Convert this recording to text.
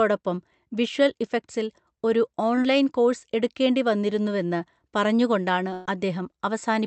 Visual ഇഫക്ട്സിൽ ഒരു online course എടുക്കേണ്ടി വന്നിരുന്നുവെന്ന് പറഞ്ഞുകൊണ്ടാണ് അദ്ദേഹം അവസാനിപ്പിച്ചത്.